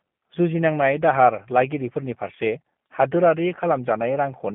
जुजिनांनाय दाहार लागिरिफोरनि फारसे हादोरारि खालामजानाय रांख'नि